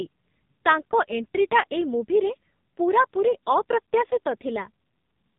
। ତାଙ୍କ ଏଣ୍ଟ୍ରିଟା ଏଇ ମୁଭିରେ ପୂରାପୂରି ଅପ୍ରତ୍ୟାଶିତ ଥିଲା ।